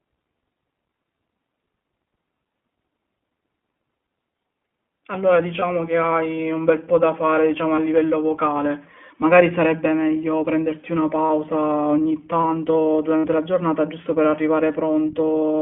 Allora diciamo che hai un bel po' da fare, diciamo, a livello vocale. Magari sarebbe meglio prenderti una pausa ogni tanto durante la giornata, giusto per arrivare pronto,